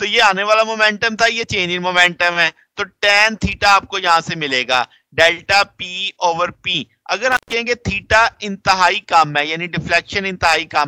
तो ये आने वाला मोमेंटम था ये चेंज इन मोमेंटम है तो टेन थीटा आपको यहां से मिलेगा डेल्टा पी ओवर पी अगर कहेंगे थीटा इंतहाई कम है यानी डिफ्लेक्शन इंतहाई कम